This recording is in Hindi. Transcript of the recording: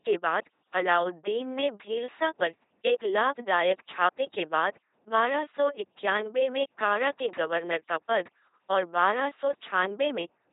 के बाद अलाउद्दीन ने भीलसा पर एक लाभदायक छापे के बाद बारह सौ इक्यानबे में कारा के गवर्नर का पद और बारह सौ छानबे में